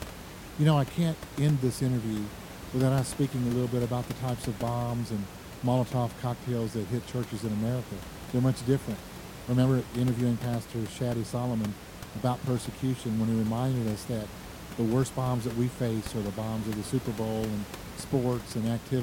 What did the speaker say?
You know, I can't end this interview without us speaking a little bit about the types of bombs and Molotov cocktails that hit churches in America. They're much different. I remember interviewing Pastor Shadi Solomon about persecution when he reminded us that the worst bombs that we face are the bombs of the Super Bowl and sports and